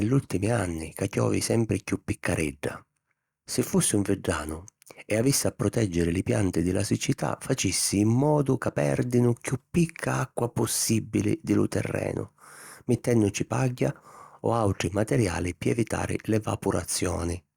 li ùltimi anni ca chiovi sempri chiù piccaredda. Si fussi un viddanu e avissi a protèggiri li pianti di la siccità, facissi in modu ca pèrdinu chiù picca acqua possìbili di lu terrenu, mittènnuci pagghia o àutri materiali pi evitari l'evapurazioni.